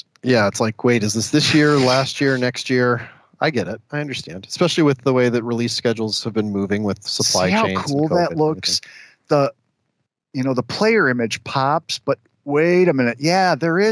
Yeah, it's like, wait, is this this year, last year, next year? I get it. I understand, especially with the way that release schedules have been moving with supply See how chains. cool that looks. The, you know, the player image pops, but wait a minute. Yeah, there is